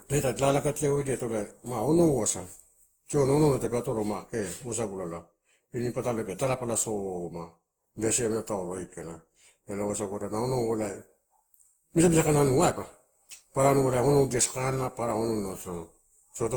eh tadi lalagatiauediato ela oonou asa tioni ona tape atoro kee ma wasagulala ini patalo pe talapala soma ida siamela taulo aikala, ela wasagu ada onou ela misamisakain anua waiba? Papara onou dia sakanna papara onoudia mageala. So